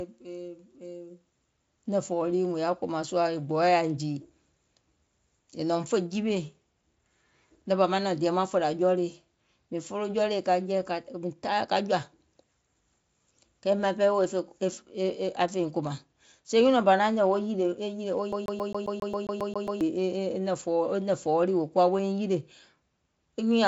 nɛ̀ŋ fɔ̀ɔ̀wɔ lii mùŋ yaȧ kòmȧŋ sùȧ e gbɔ̀ɔ̀ɛ yaȧ dìì muŋ fè jiwiè, ɗɔɔ bȧ maiŋ nɔ̀ŋ diɛŋ maŋ fòlȧ jɔɔlèe, mìŋ folo jɔɔlèe ka jɛi ka jɛi mìŋ tire ka jɔ̀ȧ, kɛɛ maiŋ pɛɛ woò aŋ fèiŋ kòmȧŋ, sèè wo nyùnɔ̀ɔŋ bȧ naŋ yìlè e nɛ̀ŋ fɔ̀ɔ̀wɔ lii wò kuwa woiŋ yilè anyùùŋ